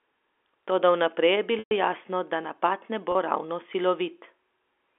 Toda vnaprej je bilo jasno, da napad ne bo ravno silovit.